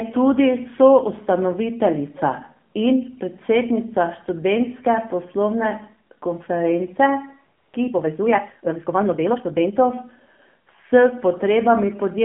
tudi soustanoviteljica in predsednica Študentske poslovne konference, ki povezuje raziskovalno delo študentov s potrebami